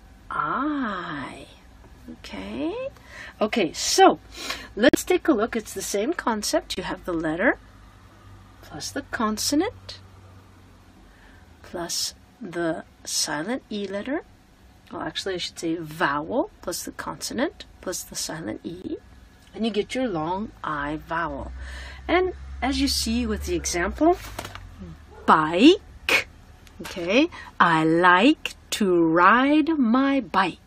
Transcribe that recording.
I. Okay. Okay, so let's take a look. It's the same concept. You have the letter plus the consonant plus the silent E letter. Well, actually, I should say vowel plus the consonant plus the silent E. And you get your long I vowel. And as you see with the example, bike Okay, I like to ride my bike.